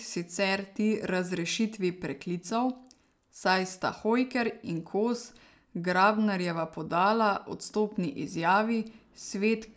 sicer ti razrešitvi preklical, saj sta Hojker in Kos Grabnarjeva podala odstopni izjavi, svet